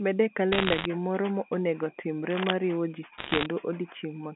Med e kalenda gimoro ma onego otimre ma riwo jii kendo odiechieng' ma